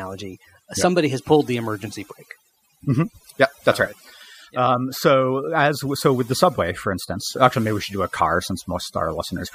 analogy yeah. somebody has pulled the emergency brake mm-hmm. yeah that's right. Um, so as so with the subway, for instance, actually maybe we should do a car since most our listeners